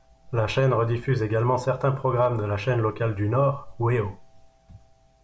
La chaine rediffuse également certains programmes de la chaine locale du Nord, Wéo.